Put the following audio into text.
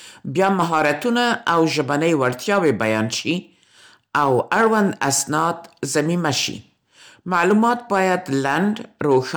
بیا مهارتونه او ژبنۍ وړتیاوې بیان شي، او اړوند اسناد ضمیمه شي. معلومات باید لنډ، روښانه